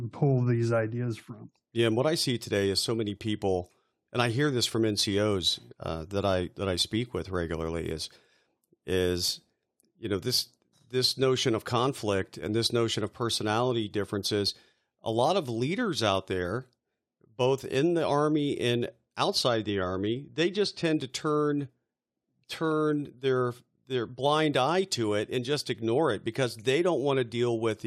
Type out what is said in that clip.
pull these ideas from yeah and what i see today is so many people and i hear this from ncos uh, that i that i speak with regularly is is you know this this notion of conflict and this notion of personality differences, a lot of leaders out there, both in the army and outside the army, they just tend to turn turn their their blind eye to it and just ignore it because they don't want to deal with